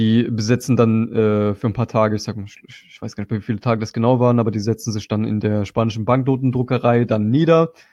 Die besetzen dann äh, für ein paar Tage, ich, sag mal, ich weiß gar nicht, wie viele Tage das genau waren, aber die setzen sich dann in der spanischen Banknotendruckerei dann nieder,